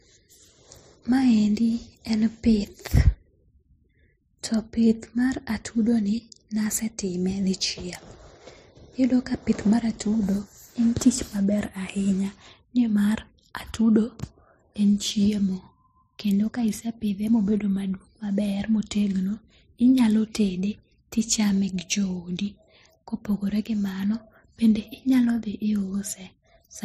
Maendi en pith, to pith mar atudoni nasetime dichiel, iyudo ka pith ma atudo en tich maber ahinya nimar atudo en chiemo kendo ka isepithe ma obedo maber maduong' maber motegno inyalo tede to ichame gi joodi, kopogore gi mano bende inyalo thi iuse,